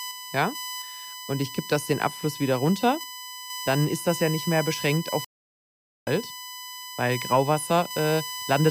ja, und ich gebe das den Abfluss wieder runter, dann ist das ja nicht mehr beschränkt auf Haushalt, weil Grauwasser äh, landet